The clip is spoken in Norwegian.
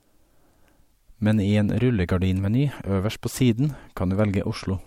Men i en rullegardinmeny øverst på siden kan du velge Oslo.